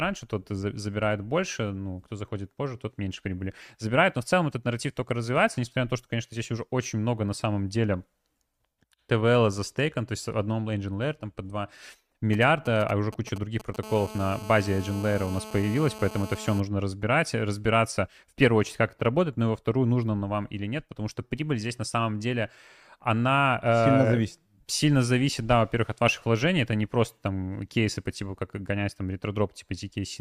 раньше, тот забирает больше, ну, кто заходит позже, тот меньше прибыли. Забирают, но в целом этот нарратив только развивается, несмотря на то, что, конечно, здесь уже очень много на самом деле ТВЛ за стейком, то есть в одном engine layer там по 2 миллиарда, а уже куча других протоколов на базе engine layer у нас появилась, поэтому это все нужно разбирать, разбираться в первую очередь, как это работает, но и во вторую, нужно оно вам или нет, потому что прибыль здесь на самом деле, она... Э, сильно зависит сильно зависит, да, во-первых, от ваших вложений. Это не просто там кейсы по типу, как гонять там ретродроп типа ZK Single